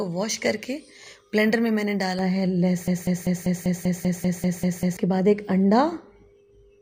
wash करके blender में मैंने डाला है लहसुन उसके बाद एक अंडा